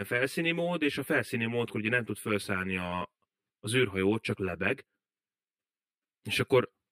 felszíni mód, és a felszíni mód, hogy nem tud felszállni a, az űrhajót, csak lebeg, és akkor